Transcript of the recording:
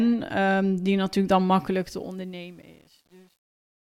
En um, die natuurlijk dan makkelijk te ondernemen is. Dus